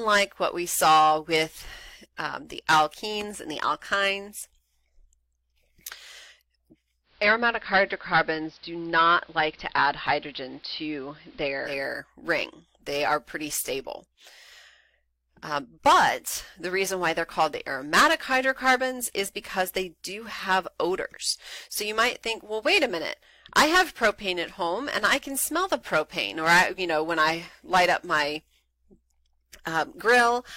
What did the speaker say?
unlike what we saw with um, the alkenes and the alkynes, aromatic hydrocarbons do not like to add hydrogen to their ring. They are pretty stable. Uh, but the reason why they're called the aromatic hydrocarbons is because they do have odors. So you might think, well, wait a minute. I have propane at home and I can smell the propane or I, you know, when I light up my um, grill,